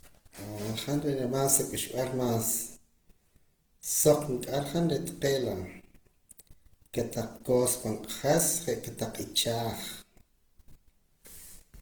Han re' reh más sak'uxb'al más suq niq'or han re' taqee' la kotaq cosa pan q'ajas je' taq ichaj